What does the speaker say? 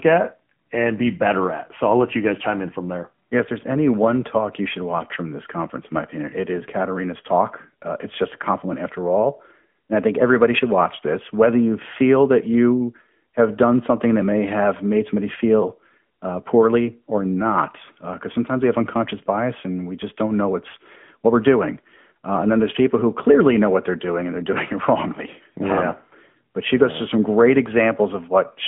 at and be better at. So I'll let you guys chime in from there. if there's any one talk you should watch from this conference, in my opinion, it is Katarina's talk uh, it's just a compliment after all. And I think everybody should watch this, whether you feel that you have done something that may have made somebody feel uh, poorly or not, because uh, sometimes we have unconscious bias and we just don't know what's what we're doing. Uh, and then there's people who clearly know what they're doing and they're doing it wrongly. Um, yeah. Um, but she goes yeah. through some great examples of what